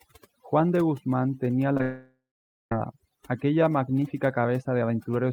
juan de Guzmán tenía la pregonada, aquella magnífica cabeza de aventurero